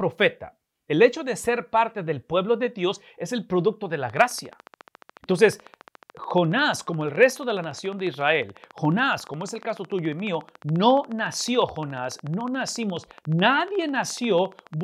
profeta, el hecho de ser parte del pueblo de Dios es el producto de la gracia. Entonces, Jonás, como el resto de la nación de Israel, Jonás, como es el caso tuyo y mío, no nació Jonás, no nacimos, nadie nació